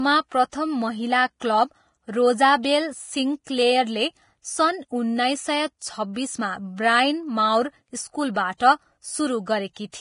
प्रथम महिला club Rosabel सिन्क्लेयरले सन् उन्नाइस सय छब्बिसमा ब्रायन माउर स्कुलबाट सुरु गरेकी